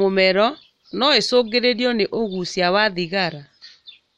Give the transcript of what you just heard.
mũmero noĩcũngĩrĩrio nĩ ũgucia wa thigara